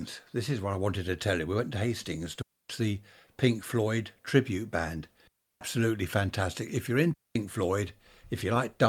This is what I wanted to tell you. We went to Hastings to the Pink Floyd tribute band. Absolutely fantastic. If you're into Pink Floyd, if you like